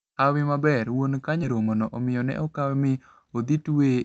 Hawi maber, wuon kanynano romono omiyo ne okawe mi odhi tueye